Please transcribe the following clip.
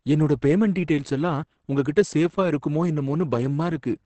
என்னோட payment details எல்லாம் உங்ககிட்ட சேஃபா இருக்குமோ என்னமோன்னு பயமா இருக்கு.